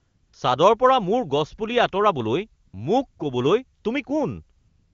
ছাদৰ পৰা মোৰ গছপুলি আঁতৰাবলৈ মোক ক’বলৈ তুমি কোন?